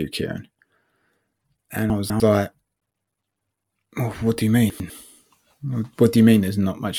you, Ciaran." And I was like, oh, "What do you mean? What do you mean? There's not much